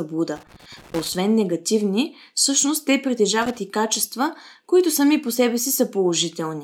заблуда – освен негативни, всъщност те притежават и качества, които сами по себе си са положителни.